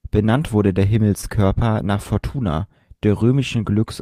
Benannt wurde der Himmelskörper nach Fortuna, der römischen Glücks-